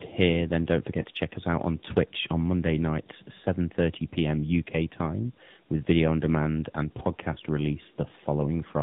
here, then don't forget to check us out on Twitch on Monday nights, 7:30 p.m. UK time, with video on demand and podcast release the following